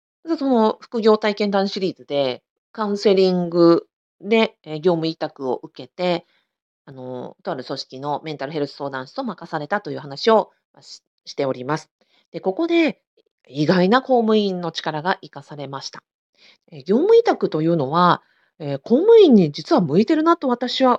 その副業体験談シリーズで、カウンセリングで、業務委託を受けて、あの、とある組織のメンタルヘルス相談室と任されたという話をししております。で、ここで意外な公務員の力が活かされました。業務委託というのは、えー公務員に実は向いてるなと私は